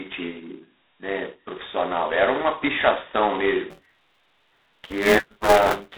grafite, né? Profissional. Era uma pichação mesmo. que era, que